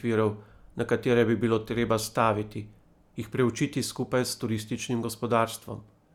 virov, na katere bi bilo treba staviti, jih preučiti skupaj s turističnim gospodarstvom.